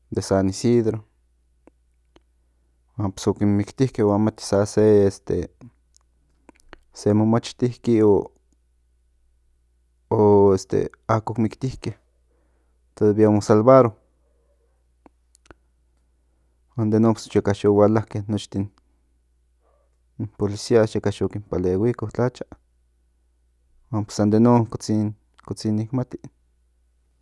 de san isidro huan o kin miktike huan mati sa se momachtiki o este ako o ki miktike todavía o mo salvaro huan den non yeka yo hualake nochtin in policías yeka yo kin palehuiko tlacha huan san den non kotsin nik mati